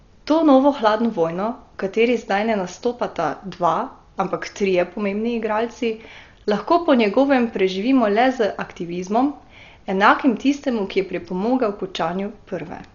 To novo hladno vojno, v kateri zdaj ne nastopata dva, ampak trije pomembni igralci, lahko po njegovem preživimo le z aktivizmom, enakim tistemu, ki je pripomogel h končanju prve.